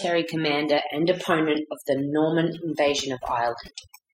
commander and opponent of the Norman invasion of Ireland.